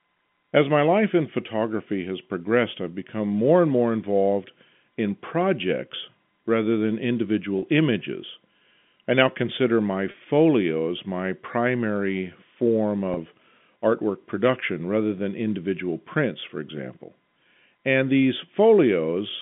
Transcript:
As my life in photography has progressed, I've become more and more involved in projects rather than individual images. I now consider my folios my primary form of artwork production rather than individual prints, for example. And these folios